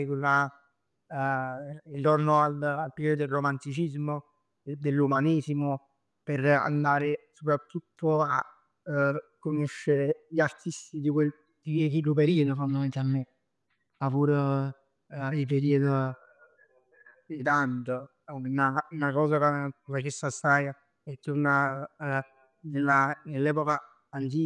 turnà a, intorno al periodo Romanticismo e dell'Umanesimo, per andare soprattutto a conoscere gli artisti di quel, 'e chillu period fondamentalment. Ma pur 'e periodi 'e Dante, 'na cosa ca m' piacess assaje è turnà nella, nell'epoca antica,